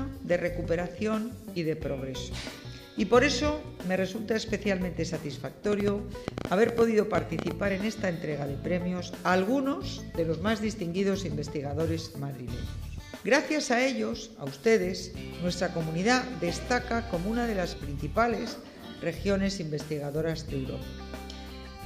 de recuperación y de progreso. Y por eso me resulta especialmente satisfactorio haber podido participar en esta entrega de premios a algunos de los más distinguidos investigadores madrileños. Gracias a ellos, a ustedes, nuestra comunidad destaca como una de las principales regiones investigadoras de Europa.